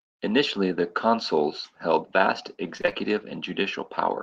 Initially, the consuls held vast executive and judicial power.